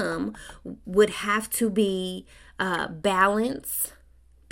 would have to be uh, balance